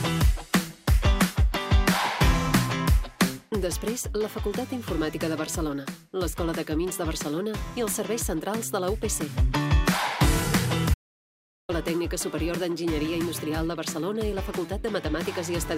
Després, la Facultat d'Informàtica de Barcelona, l'Escola de Camins de Barcelona i els serveis centrals de la UPC. l'Escola Tècnica Superior d'Enginyeria Industrial de Barcelona i la Facultat de Matemàtiques i